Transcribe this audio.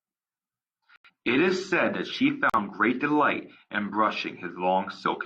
It is said that she found great delight in brushing his long silken